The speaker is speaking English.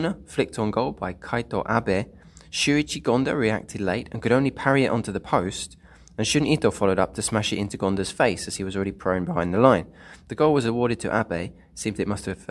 flicked on goal by Kaito Abe. Shuichi Gonda reacted late and could only parry it onto the post, and Shun Ito followed up to smash it into Gonda's face as he was already prone behind the line. The goal was awarded to Abe. Seemed it must have